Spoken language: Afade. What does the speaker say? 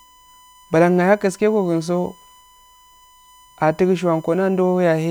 bulanagah kiske go kunso attungchiyongo nandoya